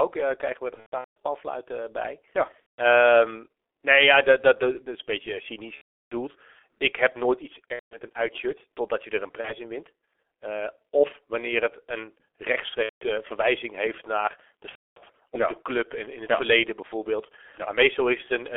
ook. Ja, krijgen we er een gratis panfluit eh, bij. Ja. Um, nee, ja, dat, dat, dat, is een beetje cynisch bedoeld. Ik heb nooit iets echt met een uitshirt, totdat je er een prijs in wint. Eh, of wanneer het een rechtstreekse verwijzing heeft naar de stad of de club in, in het verleden bijvoorbeeld. Maar meestal is het een,